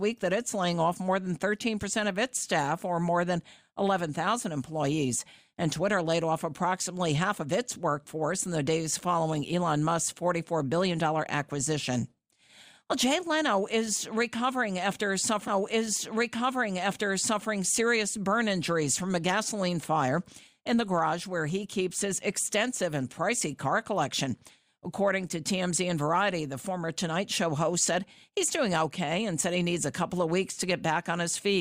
week that it's laying off more than 13% of its staff, or more than 11,000 employees. And Twitter laid off approximately half of its workforce in the days following Elon Musk's $44 billion acquisition. Well, Jay Leno is recovering after suffering serious burn injuries from a gasoline fire in the garage where he keeps his extensive and pricey car collection. According to TMZ and Variety, the former Tonight Show host said he's doing okay and said he needs a couple of weeks to get back on his feet.